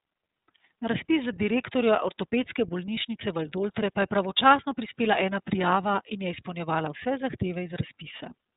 Na razpis za direktorja Ortopedske bolnišnice Valdoltre pa je pravočasno prispela ena prijava in je izpolnjevala vse zahteve iz razpisa.